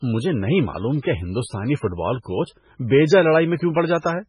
مجھے نہیں معلوم کہ ہندوستانی فٹ بال کوچ بیجا لڑائی میں کیوں پڑ جاتا ہے۔